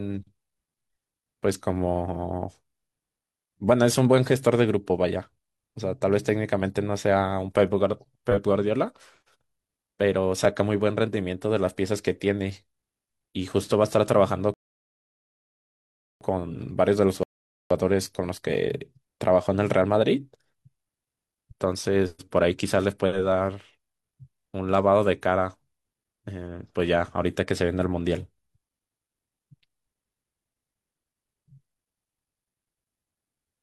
pues como, bueno, es un buen gestor de grupo, vaya. O sea, tal vez técnicamente no sea un Pep Guard- Pep Guardiola, pero saca muy buen rendimiento de las piezas que tiene. y justo va a estar trabajando con varios de los jugadores con los que trabajó en el Real Madrid. Entonces, por ahí quizás les puede dar un lavado de cara, eh, pues ya, ahorita que se viene el Mundial.